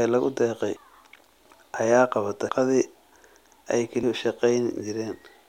ee lagu deeqay ayaa qabata shaqadii ay kelyuhu shaqayn jireen.